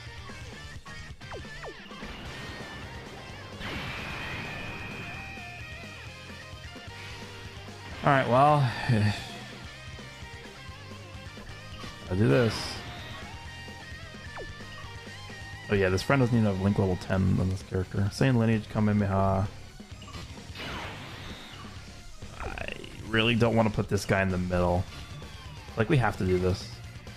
this. Alright, well... I will do this. Oh yeah, this friend doesn't even have link level 10 on this character. Same lineage, Kamehameha. I really don't want to put this guy in the middle. Like, we have to do this.